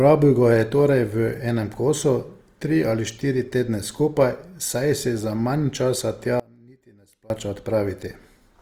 Porabil ga je torej v enem kosu, tri ali štiri tedne skupaj, saj se za manj časa tja splača odpraviti.